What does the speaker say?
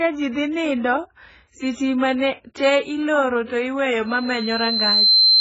ka ji dhi nindo, sitima te iloro to iweyo mamenyo rangach